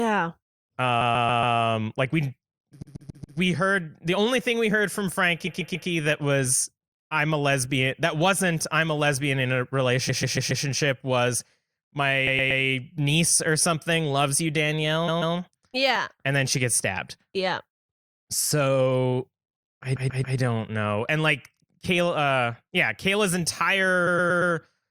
Yeah. Um, like we we heard the only thing we heard from Frankie that was I'm a lesbian that wasn't I'm a lesbian in a relationship was my niece or something loves you, Danielle. Yeah. And then she gets stabbed. Yeah. So I don't know. And like Kayla, uh, yeah, Kayla's entire